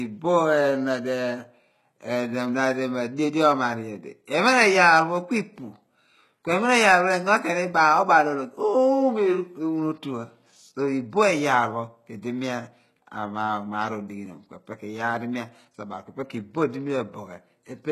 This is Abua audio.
r'iboh enon odo adio di erol mudaadi adio di ohmar nyodi ephen eyaal pho ku ipu ku ephen eyaal pho r'engo ghan ken obaalologhi oomo eghunotu pho, iboh eyaal pho ku idi mi apham amoogh maar odighinom ku epe ku iyaar di mi r'aboh ghan